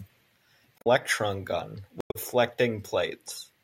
electron gun deflecting plates.